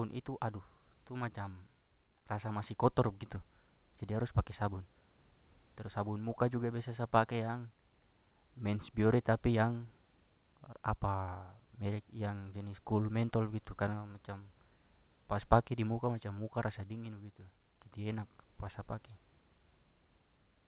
itu aduh itu macam rasa masih kotor begitu jadi harus pakai sabun. Terus sabun muka juga biasa sa pake yang mens biore tapi yang merk yang jenis cool menthol begitu karena macam pas pakai di muka macam muka rasa dingin begitu. Jadi enak pas sa pakai.